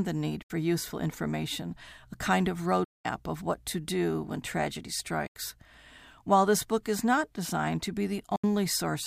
the need for useful information, a kind of roadmap of what to do when tragedy strikes. While this book is not designed to be the only source